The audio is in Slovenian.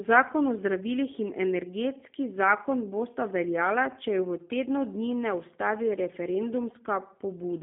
Zakon o zdravilih in energetski zakon bosta obveljala, če ju v tednu dni ne ustavi referendumska pobuda.